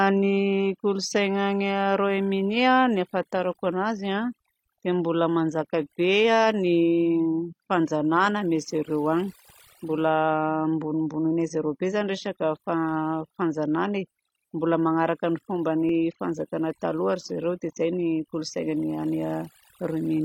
Ny kolontsaina any Royaume-Uni ny ahafantarako anazy dia mbola manjaka be ny fanjanahana any amin'i zareo any mbola ambonimbonian'i zareo be zany ny resaka fanjanahanae mbola manaraka ny fomba ny fanjakana taloha zareo. Dia zay ny kolontsaina any Royaume-Uni.